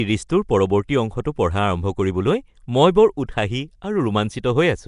ছিৰিজটোৰ পৰৱৰ্তী অংশটো পঢ়া আৰম্ভ কৰিবলৈ মই বৰ উৎসাহী আৰু ৰোমাঞ্চিত হৈ আছোঁ!